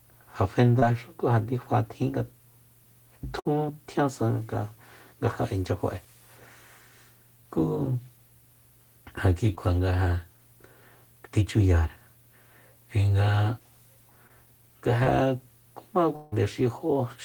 ja fendaxu ku ja ndifa tjin nga tjun tjiansa nga- nga ja inchya fa'e ku ja kikjua nga ja tjichuyare kuinga nga ja kumákuajande xi jo